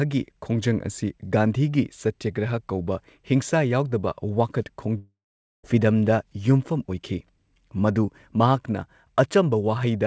ꯈꯣꯡꯖꯪ ꯑꯁꯤ ꯒꯥꯟꯙꯤꯒꯤ ꯁꯇ꯭ꯌꯒ꯭ꯔꯍ ꯀꯧꯕ ꯍꯤꯡꯁꯥ ꯌꯥꯎꯗꯕ ꯋꯥꯈꯠ ꯈꯣꯡꯖꯪꯒꯤ ꯐꯤꯗꯝꯗ ꯌꯨꯝꯐꯝ ꯑꯣꯏꯈꯤ, ꯃꯗꯨ ꯃꯍꯥꯛꯅ ꯑꯆꯝꯕ ꯋꯥꯍꯩꯗ